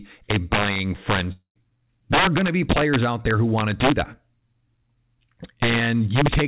a buying frenzy. There are going to be players out there who want to do that and you take